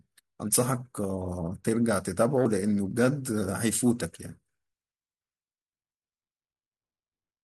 أنصحك آه، ترجع تتابعه لأنه بجد هيفوتك يعني